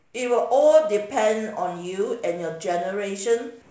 it will all depend on you and your generation